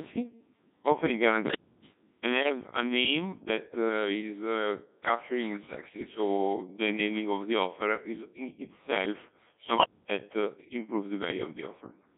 urgency offering guarantees and have a name that uh, is uh, capturing and sexy. So the naming of the offer is itself something that uh, improves the value of the offer.